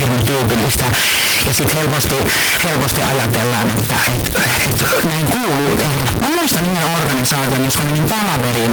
hirmu tyypillistä. Ja sitten helposti, helposti ajatellaan, että et, et näin kuuluu tehdä. Mä muistan yhden organisaation, jos mä menin palaveriin,